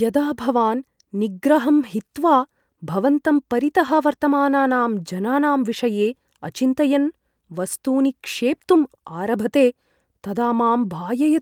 यदा भवान् निग्रहं हित्वा भवन्तं परितः वर्तमानानां जनानां विषये अचिन्तयन् वस्तूनि क्षेप्तुम् आरभते तदा मां भाययति।